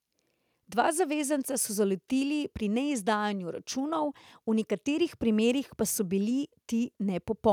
Dva zavezanca so zalotili pri neizdajanju računov, v nekaterih primerih pa so bili ti nepopolni.